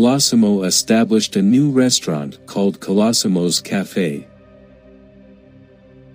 Colosimo established a new restaurant called Colosimo's Cafe.